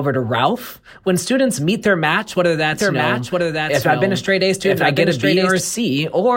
over to Ralph. When students meet their match, whether that's, you know, if I've been a straight A student, I get a B or a C, or,